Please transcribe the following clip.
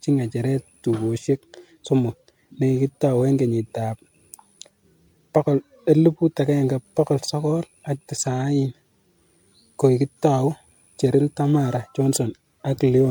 ngecheret tugosiek somok, nekikitou en kenyiteb 1990 kokitou Cheryl, TamaraJohson ak Lyons